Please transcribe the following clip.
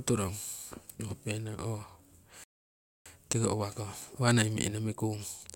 turong nokopenong oho tiko uwako uwa noi mi'nomi kung